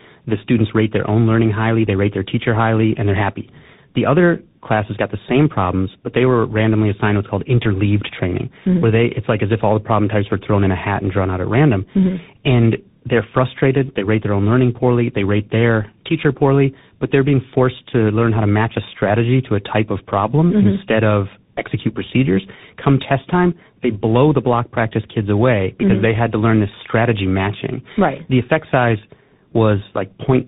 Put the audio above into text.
The students rate their own learning highly, they rate their teacher highly, and they're happy. The other classes got the same problems, but they were randomly assigned what's called interleaved training, mm-hmm. where they it's like as if all the problem types were thrown in a hat and drawn out at random. Mm-hmm. And they're frustrated, they rate their own learning poorly, they rate their teacher poorly, but they're being forced to learn how to match a strategy to a type of problem mm-hmm. instead of execute procedures. Come test time, they blow the block practice kids away because mm-hmm. they had to learn this strategy matching. Right. The effect size was like